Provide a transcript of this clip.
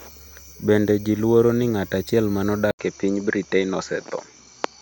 Bende, ji luoro ni ng’at achiel ma ne odak piny Britain osetho.